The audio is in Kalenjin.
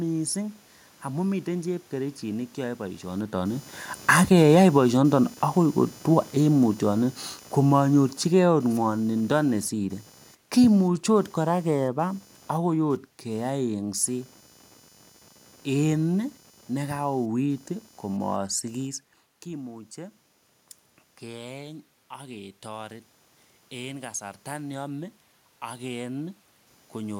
eunek ako mi chepkerchinik cheyai boisyoni mising ak imuche pkeyai engset aketaret